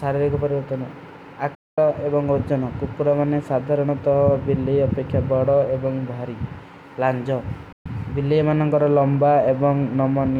ସାରେ କୋ ପରିଵତନା। ଅକାରୋ ଏବଂଗ ଓଜନୋ। କୁକ୍କୁର ମନନେ ସାଧରନୋ ତୋ ବିଲେଈ ଅପେକ୍ଯା ବଡୋ ଏବଂଗ ଭାରୀ। ଲାଂଜୋ ବିଲେଈ ମନନ କରୋ ଲଂବା ଏବଂଗ ନମନ୍ଯୋ